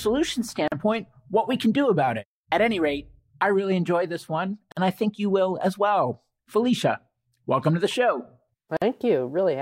solution standpoint, what we can do about it. At any rate, I really enjoyed this one, and I think you will as well. Felicia, welcome to the show. Thank you. Really